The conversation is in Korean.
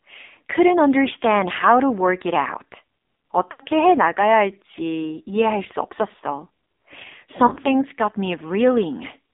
Couldn't understand how to work it out. 어떻게 해 나가야 할지 이해할 수 없었어. Something's got me reeling.